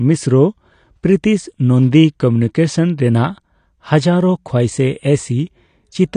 ᱢᱤᱥᱨᱚ Pritish Nandy communications ᱨᱮᱱᱟᱜ ᱦᱟᱡᱟᱨᱳᱸ ᱠᱷᱳᱣᱟᱭᱥᱮ ᱮᱭᱥᱤ ᱪᱤᱛᱟᱹᱨ